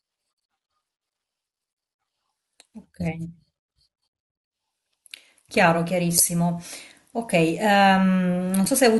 Ok, chiaro, chiarissimo. Ok, ehm, non so se hai